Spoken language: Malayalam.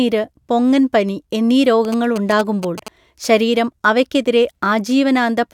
നീര് പൊങ്ങൻപനി എന്നീ രോഗങ്ങൾ ഉണ്ടാകുമ്പോൾ ശരീരം അവയ്ക്കെതിരെ ആജീവനാന്ത